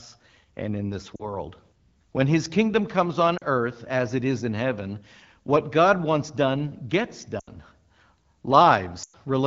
and in this world. When his kingdom comes on earth as it is in heaven, what God wants done gets done. Lives,